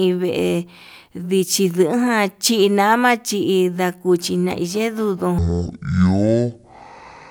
dee ndichi nduján chi nama chi ndakuchi nayedun ndojo iho